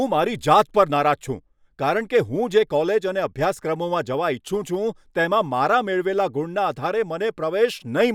હું મારી જાત પર નારાજ છું, કારણ કે હું જે કોલેજ અને અભ્યાસક્રમોમાં જવા ઇચ્છું છું, તેમાં મારા મેળવેલા ગુણના આધારે મને પ્રવેશ નહીં